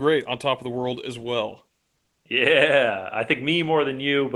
great, on top of the world as well. Yeah, I think me more than you,